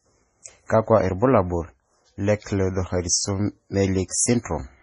kakwa ibulaul d Cleidorhizomelic syndrome.